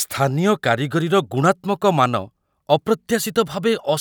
ସ୍ଥାନୀୟ କାରିଗରିର ଗୁଣାତ୍ମକ ମାନ ଅପ୍ରତ୍ୟାଶିତ ଭାବେ